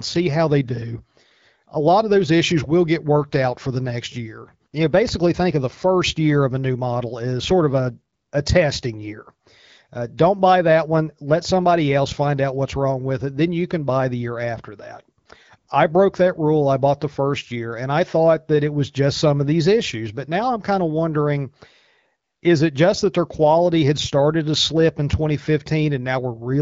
see how they do. A lot of those issues will get worked out for the next year you know, basically think of the first year of a new model as sort of a, a testing year. Uh, don't buy that one. Let somebody else find out what's wrong with it. Then you can buy the year after that. I broke that rule. I bought the first year and I thought that it was just some of these issues. But now I'm kind of wondering is it just that their quality had started to slip in 2015 and now we're really